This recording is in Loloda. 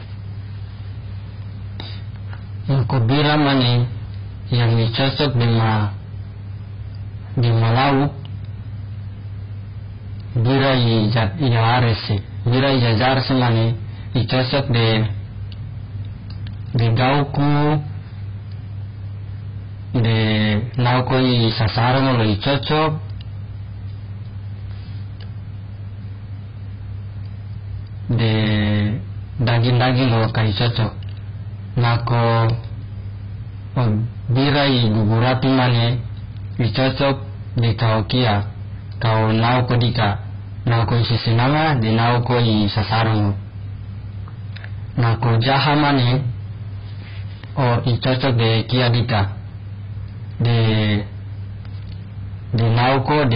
Nako bira mane yang icocok dema dema lauk bira i iaarese bira ijajarese mane icocok de gauku de naoko isasarongo lo icocok de daging daging lo kai cocok nako bira igugurati mane icocok de kaokia kao naoko dika naoko isisinanga de naoko isasarongo nako jaha mane oicocok de kia dika de de naoko de